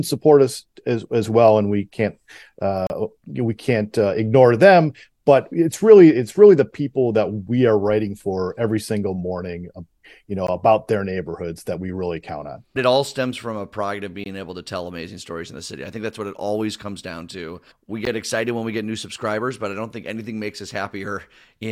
support us as, as well. And we can't uh, we can't uh, ignore them. But it's really it's really the people that we are writing for every single morning uh, you know, about their neighborhoods that we really count on. It all stems from a pride of being able to tell amazing stories in the city. I think that's what it always comes down to. We get excited when we get new subscribers, but I don't think anything makes us happier